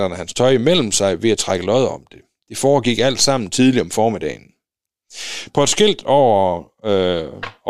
hans tøj imellem sig ved at trække lod om det. Det foregik alt sammen tidligt om formiddagen. På et skilt over, øh,